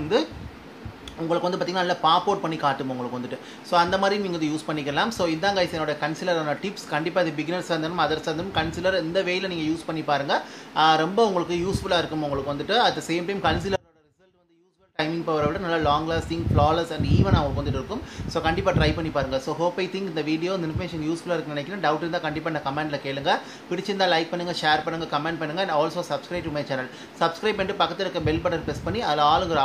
வந்து உங்களுக்கு வந்து பார்த்திங்கன்னா நல்லா பாப் அவுட் பண்ணி காட்டும் உங்களுக்கு வந்துட்டு ஸோ அந்த மாதிரி நீங்கள் வந்து யூஸ் பண்ணிக்கலாம் ஸோ இதுதான் கைஸ் என்னோட கன்சிலரான டிப்ஸ் கண்டிப்பாக இது பிகினர்ஸ் இருந்தாலும் அதர்ஸ் இருந்தாலும் கன்சிலர் இந்த வேயில் நீங்கள் யூஸ் பண்ணி பாருங்கள் ரொம்ப உங்களுக்கு யூஸ்ஃபுல்லாக இருக்கும் உங்களுக்கு வந்துட்டு அட் சேம் டைம் கன்சிலரோட டைமிங் பவரை விட நல்லா long lasting flawless and even அவங்களுக்கு வந்துட்டு இருக்கும் ஸோ கண்டிப்பாக ட்ரை பண்ணி பாருங்கள் ஸோ ஹோப் ஐ திங்க் இந்த வீடியோ இந்த இன்ஃபர்மேஷன் யூஸ்ஃபுல்லாக இருக்குன்னு நினைக்கிறேன் டவுட் இருந்தால் கண்டிப்பாக நான் கமெண்ட்டில் கேளுங்க பிடிச்சிருந்தால் லைக் பண்ணுங்கள் ஷேர் பண்ணுங்கள் கமெண்ட் பண்ணுங்கள் and also subscribe to my channel subscribe பண்ணிட்டு பக்கத்தில் இருக்க பெல் பட்டன் ப்ரெஸ் பண்ணி அதில் ஆளுங்கிற